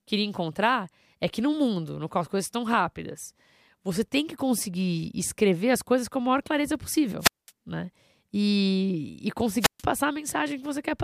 queria encontrar é que no mundo, no qual as coisas estão rápidas, você tem que conseguir escrever as coisas com a maior clareza possível, né? E, e conseguir passar a mensagem que você quer